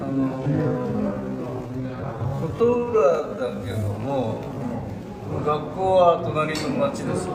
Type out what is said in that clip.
の琴浦だけども学校は隣の町ですよ